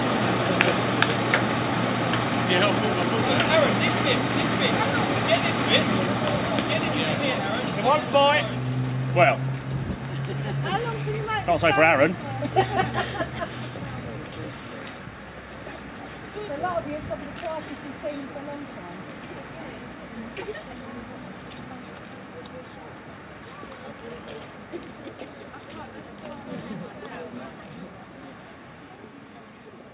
on, boy. Well, can't say for Aaron. a lot of you have for a long time.